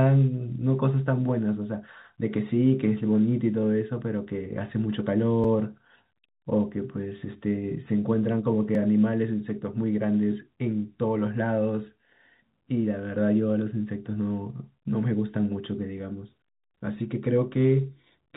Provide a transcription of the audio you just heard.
cuentan no cosas tan buenas, o sea, de que sí, que es bonito y todo eso, pero que hace mucho calor. O que pues este, se encuentran como que animales o insectos muy grandes en todos los lados. Y la verdad, yo los insectos no, no me gustan mucho, que digamos. Así que creo que